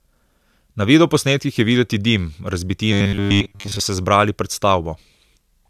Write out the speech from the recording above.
Na videoposnetkih je videti dim, razbitine in ljudi, ki so se zbrali pred stavbo.